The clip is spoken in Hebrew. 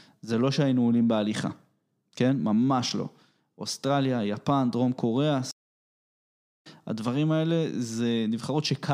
זה לא שהיינו עולים בהליכה, כן? ממש לא. אוסטרליה, יפן, דרום קוריאה, הדברים האלה זה נבחרות שקל